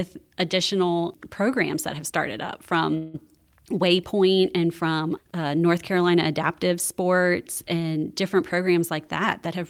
additional programs that have started up from Waypoint and from uh, North Carolina Adaptive Sports and different programs like that that have